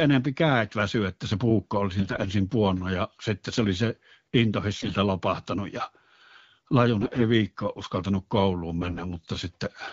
enempi käet väsy, että se puukko oli siltä ensin puonnut ja sitten se oli se intohis siltä lopahtanut ja lajun ei viikko uskaltanut kouluun mennä, mutta sitten